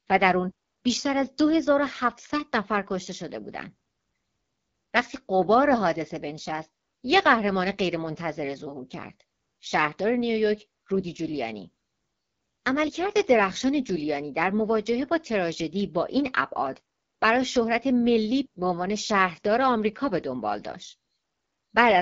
و در اون بیشتر از 2700 نفر کشته شده بودند. وقتی قبار حادثه بنشست، یه قهرمان غیرمنتظره ظهور کرد. شهردار نیویورک رودی جولیانی. عملکرد درخشان جولیانی در مواجهه با تراژدی با این ابعاد برای شهرت ملی به عنوان شهردار آمریکا به دنبال داشت. بعد